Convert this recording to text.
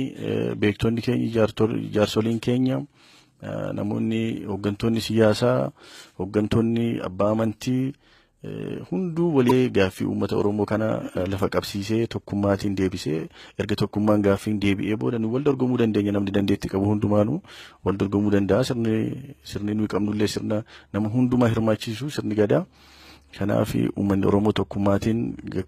eh, beektonni keenyi, jaarsoliin keenya, eh, namoonni hooggantoonni siyaasaa, hooggantoonni abbaa amantii eh, hunduu waliigalee gaaffii uummata Oromoo kana lafa qabsiisee tokkummaatiin deebisee erga tokkummaan gaaffiin deebi'ee booda nu wal dandeenya namni dandeetti qabu hundumaanuu wal dorgomuu danda'a sirni sirni nuyi qabnullee sirna nama hundumaa hirmaachisu sirni gadaa. Kanaaf uummanni Oromoo tokkummaatiin